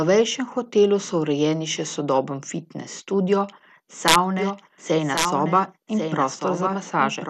novejšem hotelu so urejeni še sodoben fitnes studio, savne, sejna soba in prostor za masaže.